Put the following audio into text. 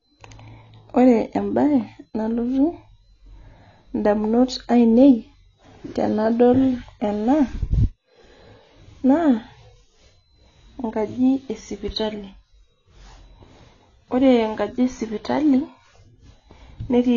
Ore embaye nalotu indamunot ainei tenadol ena naa enkaji esipitali ore enkaji esipitali netii